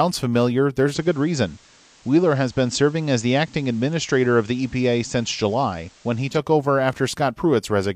sounds familiar, there's a good reason. Wheeler has been serving as the acting administrator of the EPA since July, when he took over after Scott Pruitt's